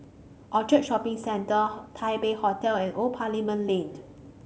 Orchard Shopping Center Taipei Hotel and Old Parliament Lane